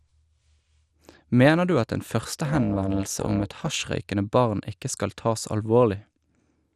- Mener du at en førstehenvendelse om et hasjrøykende barn ikke skal tas alvorlig?